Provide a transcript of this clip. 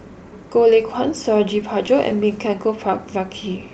Goh Lay Kuan Suradi Parjo and Milenko Prvacki